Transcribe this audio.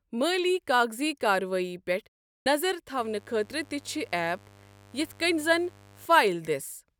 مٲلی کاغذی کاروٲئی پٮ۪ٹھ نظر تھونہٕ خٲطرٕ تہِ چھِ ایپ یِتھ کٔنۍ زَن فایِل دِس ۔